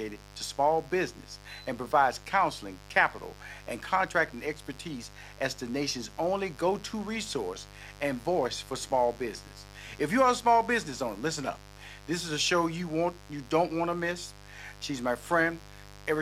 to small business and provides counseling, capital, and contracting expertise as as the nation's only go to resource and voice for small business. If you are a small business owner, listen up. This is a show you want you don't want to miss. She's my friend. Every